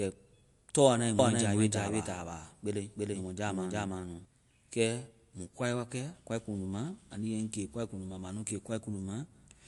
tɔ a nae mɔɛ ja, ii be taa ba. Kpele! Nyɔmɔja ma nu. Kɛ mui koai wakɛ koai kundu ma, and anu yɛ ŋ ke wakɛ koai kundu ma. Mɛ anu ke koai kundu ma.